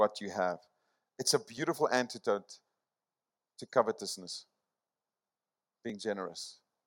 what you have. It's a beautiful antidote to covetousness, being generous.